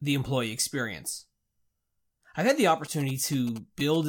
the employee experience. I've had the opportunity to build